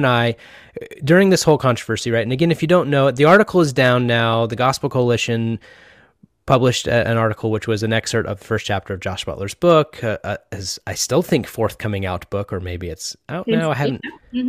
and I, during this whole controversy, right? And again, if you don't know it, the article is down now. The Gospel Coalition published an article which was an excerpt of the first chapter of Josh Butler's book, uh, uh I still think forthcoming out book, or maybe it's I don't know. I haven't mm-hmm,